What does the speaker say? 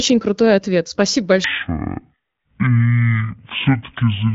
очень крутой ответ. Спасибо большое. И все-таки